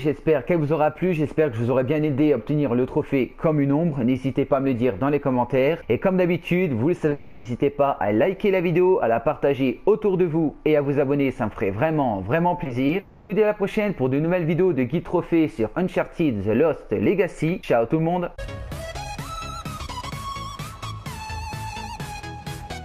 J'espère qu'elle vous aura plu. J'espère que je vous aurai bien aidé à obtenir le trophée comme une ombre. N'hésitez pas à me le dire dans les commentaires. Et comme d'habitude, vous le savez, n'hésitez pas à liker la vidéo, à la partager autour de vous et à vous abonner. Ça me ferait vraiment, vraiment plaisir. dis à la prochaine pour de nouvelles vidéos de guide trophée sur Uncharted The Lost Legacy. Ciao tout le monde